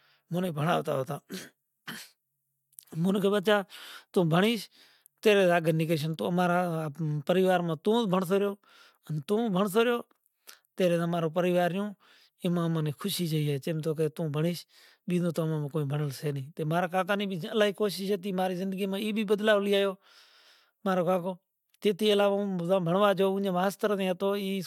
مونے بھنڑاوتا ھتا۔ مونے کبچہ تو بھنڑیش تیرے آگے نکل شے تو مارا را پریوار ما توں بھنڑتو رہیو، توں بھنڑتو رہیو تیرے امارو پریوار رہیو ایما امنے خوشی چاھیے چیم توں کو توں بھنڑیش تو بیجو تو اماموں کوئے بھنڑش سہ نہیں تو مار کاکا نے بیجی الایک کوشش ھتی مارا زندگی ما ای بھی بدلاؤ لئی آیو۔ مارو کاکو جے تھیے لاؤ موں بھنڑوا جاؤں جا واسترے ھتو ایی